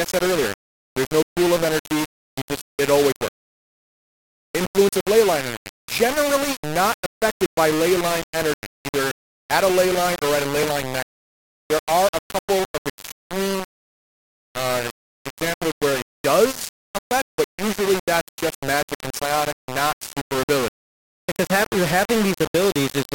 I said earlier, there's no pool of energy. You just. It always works. Influence of ley line energy, generally not affected by ley line energy, either at a ley line or at a ley line nexus. There are a couple of extreme uh, examples where it does affect, but usually that's just magic and psionics, not super abilities. Because having having these abilities is